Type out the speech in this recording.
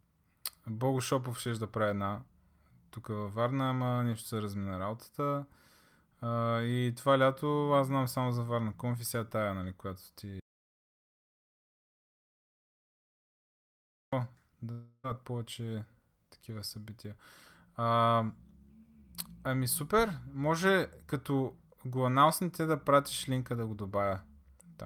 Бого Шопов ще да прави една тук във Варна, ама нещо се размина работата. А, и това лято аз знам само за Варна Конфи, сега тая, нали, която ти дано да остават повече такива събития. А, ами супер, може като го анонсните да пратиш линка да го добавя там